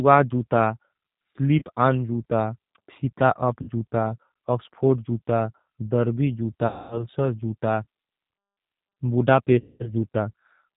जूता, slip on जूता, फिता अप जूता। ओक्सफोर्ट जूता, डर्वी जूता, बल्सर जूता, बुड़ा पेस्टर जूता।